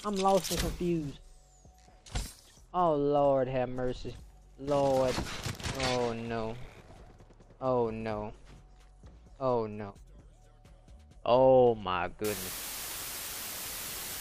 I'm lost and confused. Oh, Lord have mercy. Lord. Oh, no. Oh, no. Oh, no. Oh, my goodness.